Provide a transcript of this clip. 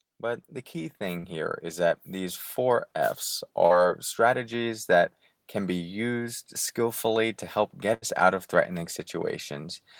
But the key thing here is that these four F's are strategies that can be used skillfully to help get us out of threatening situations,